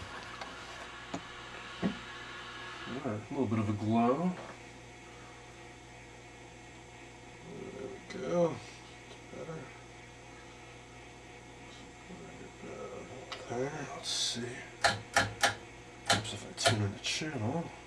a little bit of a glow. There we go. It's better. there. Let's see. Perhaps if I tune in the channel.